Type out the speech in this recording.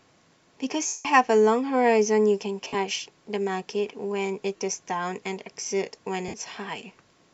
because have A long horizon you can catch the market when IT is down and exit when it's high